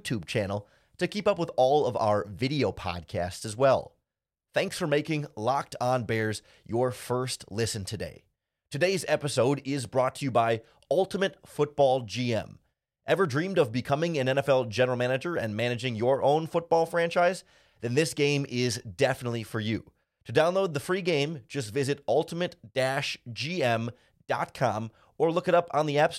channel to keep up with all of our video podcasts as well. Thanks for making Locked On Bears your first listen today. Today's episode is brought to you by Ultimate Football GM. Ever dreamed of becoming an NFL general manager and managing your own football franchise? Then this game is definitely for you. To download the free game, just visit ultimate-gm.com or look it up on the app